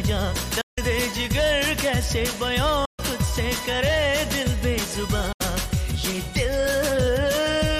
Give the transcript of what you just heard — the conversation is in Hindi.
जा दर्द जिगर कैसे बया तुझसे करे दिल बेजुबा